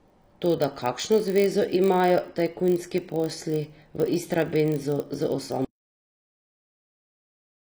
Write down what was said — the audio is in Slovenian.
Toda kakšno zvezo imajo tajkunski posli v Istrabenzu z